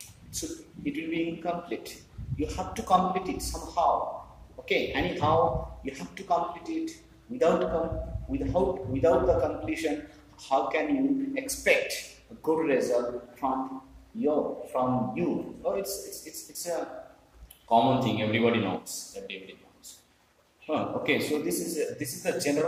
so it will be incomplete you have to complete it somehow okay anyhow you have to complete it without without without the completion how can you expect a good result from your from you oh it's it's it's, it's a common thing everybody knows everybody knows huh, okay so this is a, this is the general